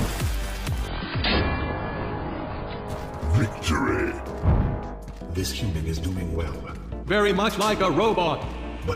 Very much like a robot. But